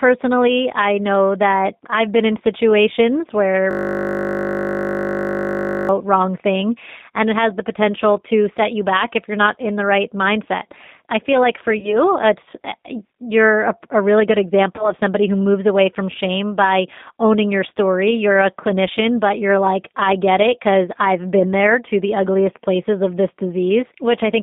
personally. I know that I've been in situations where unquote wrong thing. And it has the potential to set you back if you're not in the right mindset. I feel like for you, it's you're a, a, really good example of somebody who moves away from shame by owning your story. You're a clinician, but you're like, I get it because I've been there to the ugliest places of this disease, which I think